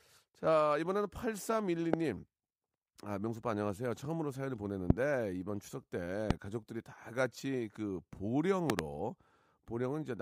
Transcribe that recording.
자 이번에는 8312님 아, 명수빠 안녕하세요. 처음으로 사연을 보내는데 이번 추석 때 가족들이 다 같이 그 보령으로 보령은 이제